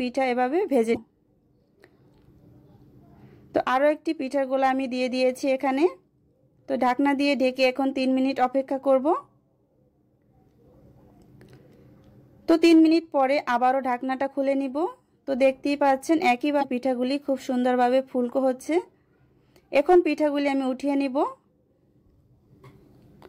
পিঠা এভাবে ভেজে তো আরও একটি পিঠার গোলা আমি দিয়ে দিয়েছি এখানে তো ঢাকনা দিয়ে ঢেকে এখন তিন মিনিট অপেক্ষা করব তো তিন মিনিট পরে আবারও ঢাকনাটা খুলে নিব তো দেখতেই পাচ্ছেন একইভাবে পিঠাগুলি খুব সুন্দরভাবে ফুলকো হচ্ছে এখন পিঠাগুলি আমি উঠিয়ে নিব